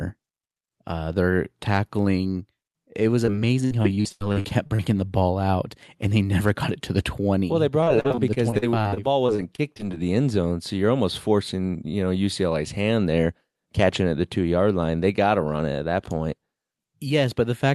Uh, are tackling it was amazing how UCLA kept bringing the ball out and they never got it to the 20. Well, they brought it out because the they the ball wasn't kicked into the end zone, so you're almost forcing, you know, UCLA's hand there catching at the 2-yard line. They got to run it at that point. Yes, but the fact